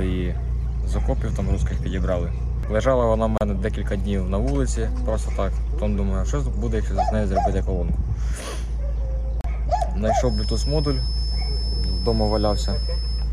її з окопів, там русських підібрали. Лежала вона в мене декілька днів на вулиці, просто так. Тому думаю, що буде, якщо з нею зробити колонку. Знайшов Bluetooth модуль, вдома валявся,